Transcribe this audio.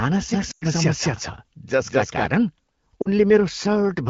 मानसिक समस्या छ जसका कारण उनले मेरो सर्टभरि